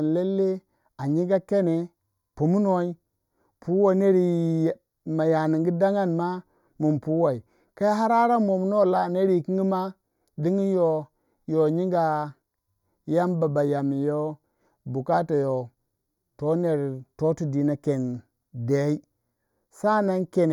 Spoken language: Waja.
lele a nyinga kene pumnuai puwe neri yi ma ya ningu dangandi ma mun pu wei mono ya neru king ma dingin yoh nyinga yamba ba yam in yoh lallai to tuidina ken dei ken